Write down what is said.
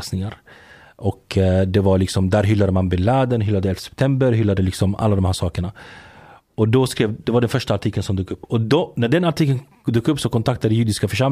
Och det var liksom, där hyllade man bin Laden, hyllade 11 september, hyllade liksom alla de här sakerna. Och då skrev, det var den första artikeln som dök upp. Och då, när den artikeln dök upp så kontaktade judiska